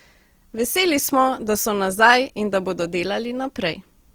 Veseli smo, da so nazaj in da bodo delali naprej.